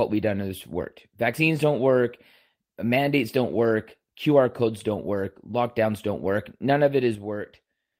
what we've done has worked. Vaccines don't work, mandates don't work, QR codes don't work, lockdowns don't work. None of it has worked.